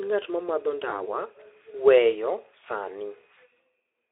ng'at ma madho ndawa-weyo sani-."